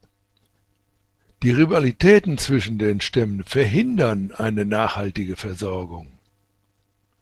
Die Rivalitäten zwischen den Stämmen verhindern eine nachhaltige Versorgung.